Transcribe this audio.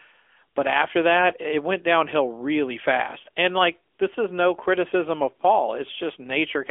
but after that, it went downhill really fast, and like this is no criticism of Paul. It's just nature